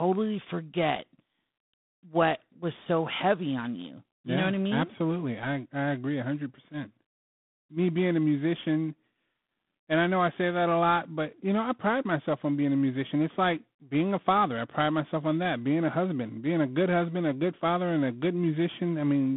totally forget what was so heavy on you. You yeah, know what I mean? Absolutely. I, I agree 100%. Me being a musician, and I know I say that a lot, but you know, I pride myself on being a musician. It's like being a father, I pride myself on that. Being a husband, being a good husband, a good father, and a good musician. I mean,